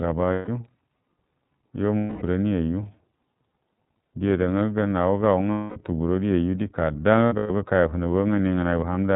shangabayiju yo makuroni yajiju di ada nga yo nago gau nga gutu burodi yayiju di kada'a garu gəkaiya funagu wa nga nigənaigo hamdə